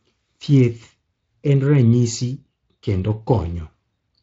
Thieth en ranyisi kendo konyo.